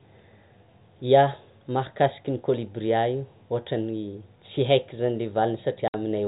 Ia! Mahakasika ny kôlibria io ohatran'ny tsy haiko zany le valiny satria aminay